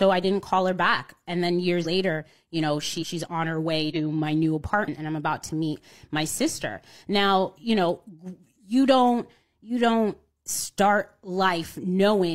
so i didn't call her back and then years later you know she's she's on her way to my new apartment and i'm about to meet my sister now you know you don't you don't start life knowing